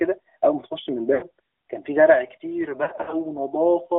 كده اول ما تخش من الباب كان في زرع كتير بقى ونظافه